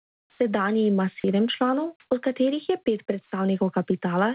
Sedanji ima sedem članov, od katerih je pet predstavnikov kapitala,